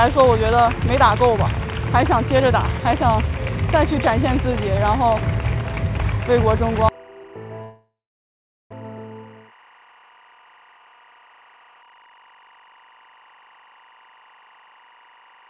说，我觉得没打够吧，还想接着打，还想再去展现自己，然后为国争光。